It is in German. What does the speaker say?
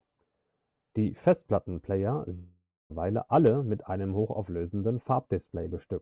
Die Festplatten-Player mittlerweile alle mit einem hochauflösenden Farbdisplay bestückt.